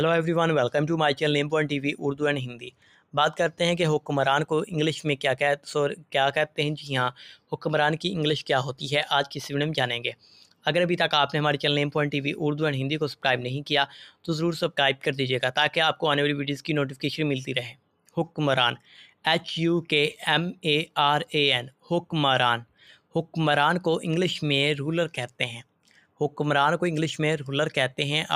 hello everyone welcome to my channel name point TV Urdu and Hindi बात करते हैं कि हुक्मरान को इंग्लिश में क्या कह सो क्या कहते हैं जी हाँ हुक्मरान की इंग्लिश क्या होती है आज की वीडियो में जानेंगे अगर अभी तक आपने हमारे channel name point TV Urdu and Hindi को सब्सक्राइब नहीं किया तो ज़रूर सब्सक्राइब कर दीजिएगा ताकि आपको आने वाली वीडियोज़ की नोटिफिकेशन मिलती रहे हुक्मरान H U K M A R A N हुक्मरान हुक्मरान को इंग्लिश में रूलर कहते हैं हुक्मरान को इंग्लिश में रूलर कहते हैं